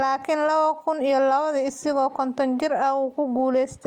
Laakiin lawo kuun iyo lawadhi , isagoo konton jir ah, wuu ku guulaystay.